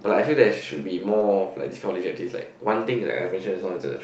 but like I feel there should be more like these kind of leisure activities like one thing like I mention just now is a